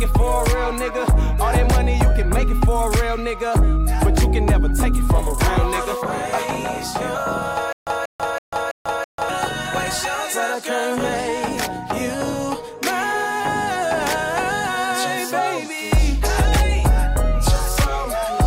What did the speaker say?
for a real nigga. All that money you can make it for a real nigga. But you can never take it from a real nigga. Waste your time. wanna waste your time. I can't make you.